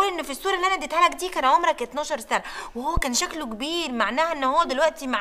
ان في الصوره اللي انا اديتها لك دي كان عمرك 12 سنه وهو كان شكله كبير معناها ان هو دلوقتي